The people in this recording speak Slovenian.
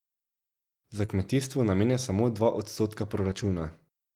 Za kmetijstvo namenja samo dva odstotka proračuna.